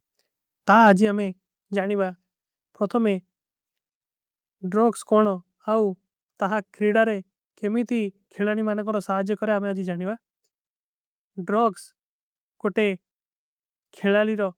ତା। ଆଜୀ ଆମେ ଜାନୀବା ପ୍ରତୋମେ ଡ୍ରୋଗ୍ସ କୌନ ଆଉ ତା ହାଁ କ୍ରିଡାରେ। କେମୀ ଥୀ ଖେଲାଣୀ ମାନା କର ସହାଜେ କରେଂ ଆମେ ଆଜୀ ଜାନୀବା। ଡ୍ରୋଗ୍ସ କୋଟେ ଖେଲାଲୀ ରୋ